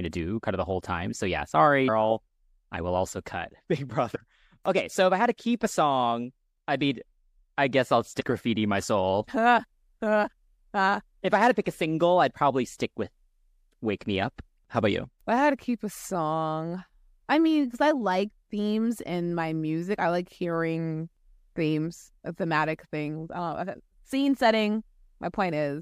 to do kind of the whole time. So yeah, sorry, Cheryl. I will also cut Big Brother. Okay, so if I had to keep a song, I would be. I guess I'll stick Graffiti My Soul. if I had to pick a single, I'd probably stick with Wake Me Up. How about you? If I had to keep a song, I mean, because I like themes in my music. I like hearing themes, thematic things. Uh, scene setting. My point is,